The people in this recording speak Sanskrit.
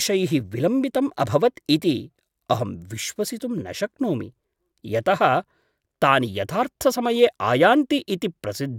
निमेषैः विलम्बितम् अभवत् इति अहं विश्वसितुं न शक्नोमि, यतः तानि यथार्थसमये आयान्ति इति प्रसिद्धानि